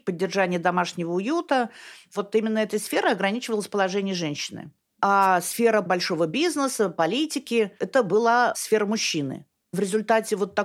поддержания домашнего уюта, вот именно этой сферой ограничивалось положение женщины а сфера большого бизнеса, политики – это была сфера мужчины. В результате вот